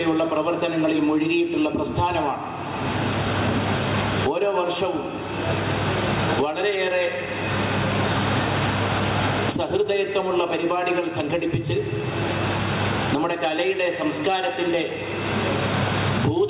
വേണ്ടിയുള്ള പ്രവർത്തനങ്ങളിൽ മുഴുകിയിട്ടുള്ള പ്രസ്ഥാനമാണ് ഓരോ വർഷവും വളരെയേറെ സഹൃദയത്വമുള്ള പരിപാടികൾ സംഘടിപ്പിച്ച് നമ്മുടെ കലയുടെ സംസ്കാരത്തിൻ്റെ